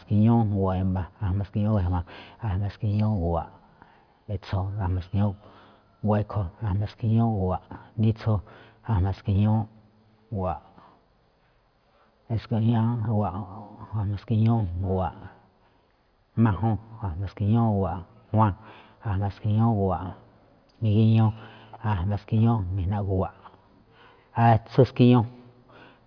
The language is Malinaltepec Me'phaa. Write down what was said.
ski̱ñú gu̱ꞌwa̱ꞌ e̱mba̱, a̱jma̱ ski̱ñú gu̱ꞌwa̱ꞌ e̱jma̱, a̱jma̱ ski̱ñú gu̱ꞌwa̱ꞌ, e̱tso̱, a̱jma̱ ski̱ñú gu̱ꞌwa̱ꞌ e̱kho̱, a̱jma̱ ski̱ñú gu̱ꞌwa̱ꞌ nítsu, a̱jma̱ ski̱ñú gu̱ꞌwa̱ꞌ, a̱jma̱ ski̱ñú gu̱ꞌwa̱ꞌ majuun, a̱jma̱ ski̱ñú gu̱ꞌwa̱ꞌ juaan, a̱jma̱ ski̱ñú gu̱ꞌwa̱ꞌ miguiñuu, a̱jma̱ ski̱ñú mijna gu̱ꞌwa̱ꞌ, atsú skíñú,